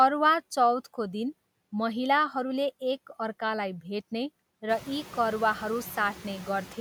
करवा चौथको दिन महिलाहरूले एक अर्कालाई भेट्ने र यी करवाहरू साट्ने गर्थे।